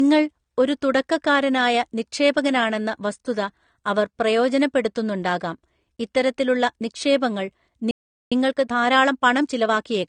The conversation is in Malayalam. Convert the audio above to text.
നിങ്ങൾ ഒരു തുടക്കക്കാരനായ നിക്ഷേപകനാണെന്ന വസ്തുത അവർ പ്രയോജനപ്പെടുത്തുന്നുണ്ടാകാം, ഇത്തരത്തിലുള്ള നിക്ഷേപങ്ങൾ നിങ്ങൾക്ക് ധാരാളം പണം ചിലവാക്കിയേക്കാം.